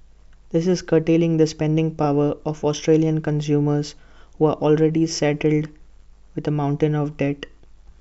that is curtailing the spending power of Australian consumers who are already saddled with A mountain of debt